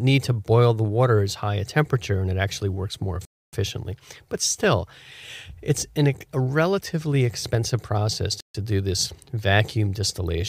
need to boil the water as high a temperature, and it actually works more efficiently. But still, it's an, a relatively expensive process to do this vacuum distillation.